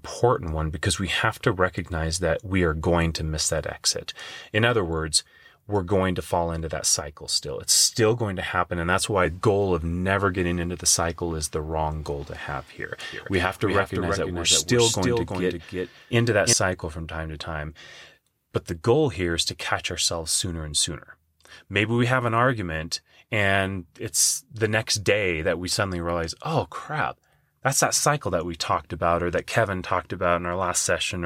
important one because we have to recognize that we are going to miss that exit. In other words, we're going to fall into that cycle still. It's still going to happen. And that's why the goal of never getting into the cycle is the wrong goal to have here. We have to recognize that we're still going to get into that cycle from time to time. But the goal here is to catch ourselves sooner and sooner. Maybe we have an argument and it's the next day that we suddenly realize, oh crap, that's that cycle that we talked about or that Kevin talked about in our last session